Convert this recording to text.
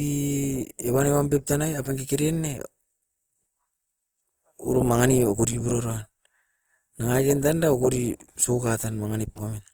evan emam pep tanai apan kekeren ne orom mangani okori puroura. Nangakain tanda okori soccer tan manginip paun,